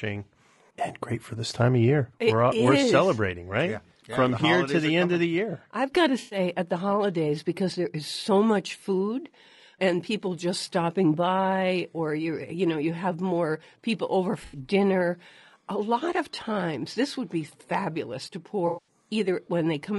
and great for this time of year. It we're, we're celebrating, right? Yeah yeah, from here to the end coming. of the year. I've got to say, at the holidays, because there is so much food and people just stopping by or you you know you have more people over for dinner a lot of times this would be fabulous to pour either when they come